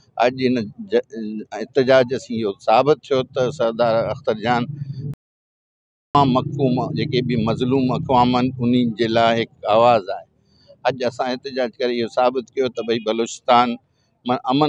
अज इन एतजाज से इहो साबित थियो त सरदार अख़्तर जान तमामु मक़ूम जेके बि मज़लूम अक़वाम उन्हीं उन आवाज़ आहे अज अस एतजाज कर इहो साबित कयो त भई बलुचिस्तान मां अमन